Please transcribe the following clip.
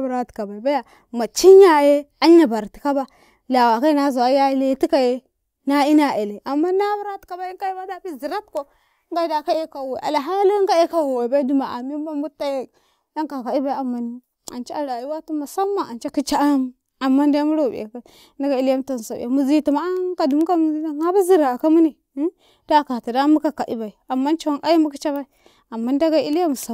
baratikabai baya mucin yaye anya bartikaba lawakai na zawa yaye letika yena'ina 'yale amma na baratikabai ikayam dafi ziratiksu ngai da kah ekau wowai alhalin ka ekau wowai bai dumu'a memman muttai yanka ka'ibai amman, ance a rayuwatum musamman ance kica ayam, amman de mu ro eka ndagai iletum sau'i mizitum ayam ka dum ka mizitum harmun ziraka mune da akata muka ka'ibai, amman cawan ai mu kice bai amman dagei ilemu